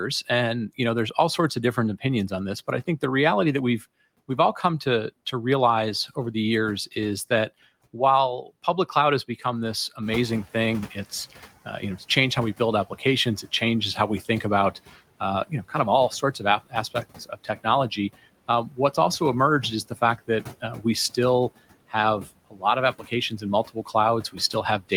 years, and you know, there's all sorts of different opinions on this, but I think the reality that we've we've all come to to realize over the years is that while public cloud has become this amazing thing, it's uh, you know it's changed how we build applications. It changes how we think about uh, you know kind of all sorts of aspects of technology. Um, what's also emerged is the fact that uh, we still have a lot of applications in multiple clouds. We still have